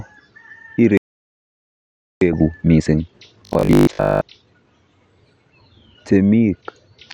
ireku mising olyet ab temk